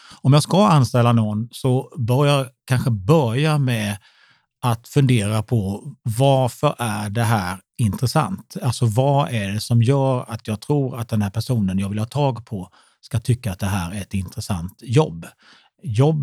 om jag ska anställa någon så bör jag kanske börja med att fundera på varför är det här intressant? Alltså vad är det som gör att jag tror att den här personen jag vill ha tag på ska tycka att det här är ett intressant jobb? Jobbet,